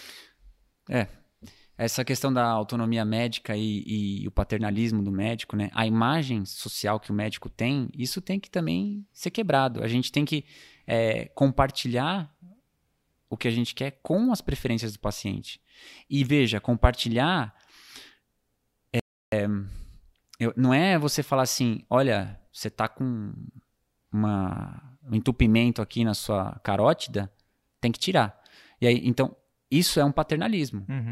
É. Essa questão da autonomia médica e, e, o paternalismo do médico, né? A imagem social que o médico tem, isso tem que também ser quebrado. A gente tem que é, compartilhar o que a gente quer com as preferências do paciente. E veja, compartilhar é, eu, não é você falar assim, olha, você está com uma, um entupimento aqui na sua carótida, tem que tirar. E aí, então, isso é um paternalismo. Uhum.